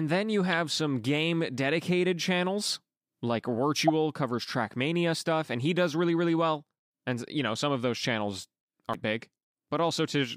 then you have some game dedicated channels like Wirtual covers Trackmania stuff, and he does really, really well. And, you know, some of those channels are big, but also to